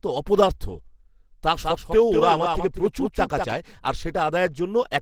তো অপদার্থ, তা সত্ত্বেও ওরা আমার থেকে প্রচুর টাকা চায় আর সেটা আদায়ের জন্য